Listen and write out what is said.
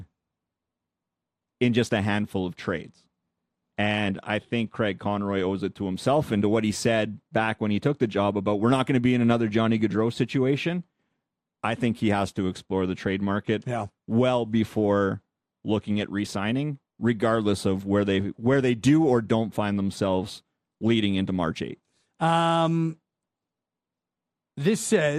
in just a handful of trades. And I think Craig Conroy owes it to himself and to what he said back when he took the job about we're not going to be in another Johnny Gaudreau situation. I think he has to explore the trade market yeah. well before looking at re-signing, regardless of where they where they do or don't find themselves leading into March 8th. Um, this says,